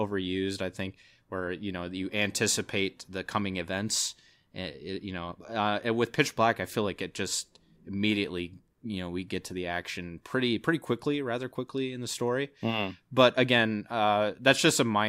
overused. I think where you know you anticipate the coming events. It, eh, it, you know, uh, with Pitch Black, I feel like it just immediately you know we get to the action pretty pretty quickly rather quickly in the story mm. but again uh that's just a